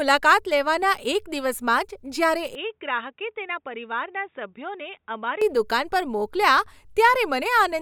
મુલાકાત લેવાના એક દિવસમાં જ જ્યારે એક ગ્રાહકે તેના પરિવારના સભ્યોને અમારી દુકાન પર મોકલ્યા ત્યારે મને આનંદ